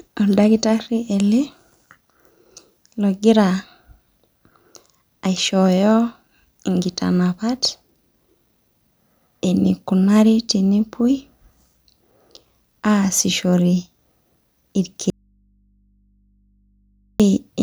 Oldakitari ele ohira aishooyo nkitanapat enikunari tenepuoi aasishore irkiek ore